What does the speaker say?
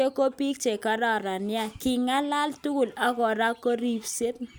ko pik chekaran nia, kingalale tugul ak kora koripshen